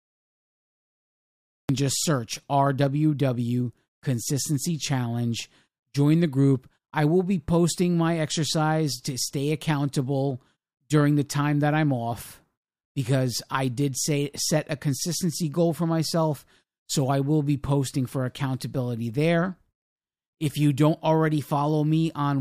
can just search RWW Consistency Challenge, join the group. I will be posting my exercise to stay accountable during the time that I'm off because I did say set a consistency goal for myself, so I will be posting for accountability there. If you don't already follow me on